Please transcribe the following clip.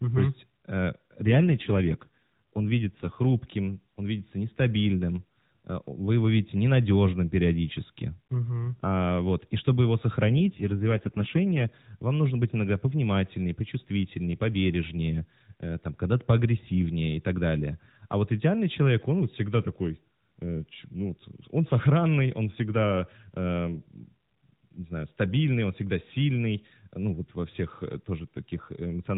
Угу. То есть э, реальный человек, он видится хрупким, он видится нестабильным, э, вы его видите ненадежным периодически. Угу. А, вот. И чтобы его сохранить и развивать отношения, вам нужно быть иногда повнимательнее, почувствительнее, побережнее, э, там, когда-то поагрессивнее и так далее. А вот идеальный человек, он вот всегда такой э, ну, он сохранный, он всегда э, не знаю, стабильный, он всегда сильный, ну вот во всех э, тоже таких эмоциональных